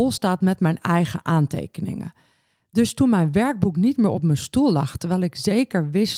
staat met mijn eigen aantekeningen. Dus toen mijn werkboek niet meer op mijn stoel lag, terwijl ik zeker wist